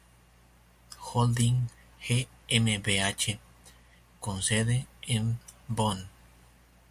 Holding GmbH", con sede en Bonn.